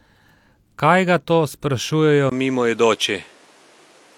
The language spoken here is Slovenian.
Kaj ga to sprašujejo mimoidoči?